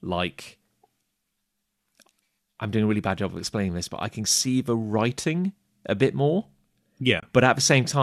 like. I'm doing a really bad job of explaining this, but I can see the writing a bit more. Yeah. But at the same time,